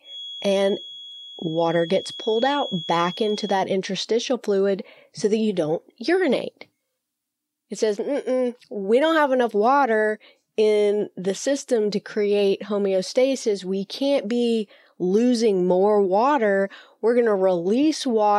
and water gets pulled out back into that interstitial fluid so that you don't urinate. It says, we don't have enough water in the system to create homeostasis, we can't be losing more water. We're going to release